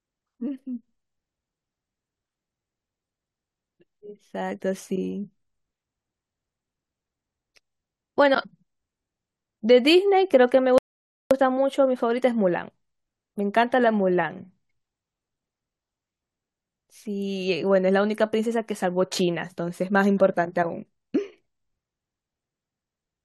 Ujú. Exacto, sí. Bueno, de Disney creo que me gusta mucho, mi favorita es Mulan. Me encanta la Mulan. Sí, eh, bueno, es la única princesa que salvó China, entonces más importante aún.